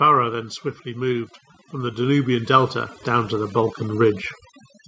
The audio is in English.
Asparuh then swiftly moved from the Danubian delta down to the Balkan range.